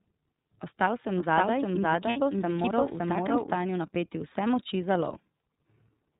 Ostal sem zadaj in z ekipo sem moral v takem stanju napeti vse moči za lov.